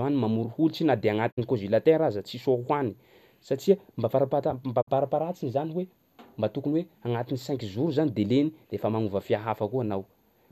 hohany mamory holitsy na de agnatin'ny congelatera aza tsisy hohany satsia mba farapata- mba mparapaharatsiny zany hoe mba tokony hoe agnatin'ny conq jours ny délai-ny de fa magnova fia hafa koa anao,